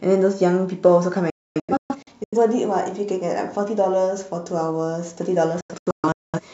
and then those young people also come and get because it's worth it [what] if you can get like forty dollars for two hours thirty dollars for two hours